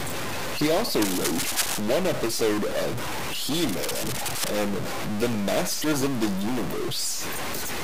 He also wrote one episode of "He-Man and the Masters of the Universe".